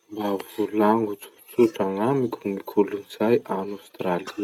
Mba volagno tsotsotra gn'amiko hoe gny kolotsay an'Australie